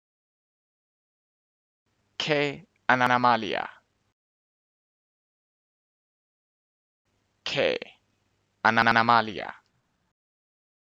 K. Anamalia. K. Anamalia.